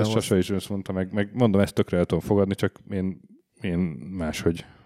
ezt, sose is ezt mondta, meg, meg mondom, ezt tökre el tudom fogadni, csak én, én máshogy